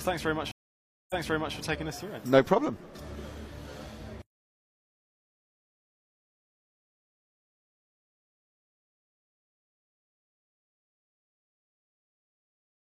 thanks very much for taking us through it. No problem.